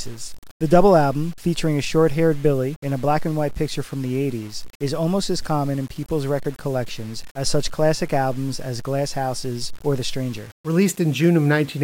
releases. The double album, featuring a short haired Billy in a black and white picture from the 80s, is almost as common in people's record collections as such classic albums as Glass Houses or The Stranger. Released in June of